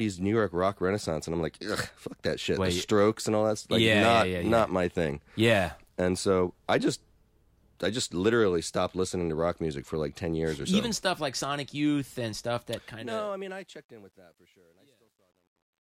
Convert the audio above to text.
New York rock renaissance, and I'm like Ugh, fuck that shit, Wait, the Strokes and all that, like yeah, not yeah, yeah, yeah. not my thing. Yeah, and so I just I just literally stopped listening to rock music for like ten years or so. Even stuff like Sonic Youth and stuff that kind of. No, I mean I checked in with that for sure, and I Yeah. still saw them from time